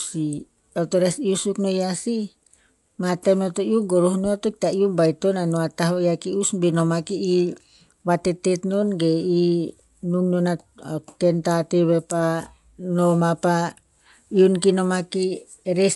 pusi. Eo to res iuh suk no ya sih, ma tem eo to iuh goroh no eo to ikta iuh baiton no a tah veh a ke'us bi noma ki i vatet tet non ge i nung non a ken tateh veh pa noma pa iun ki noma ki reos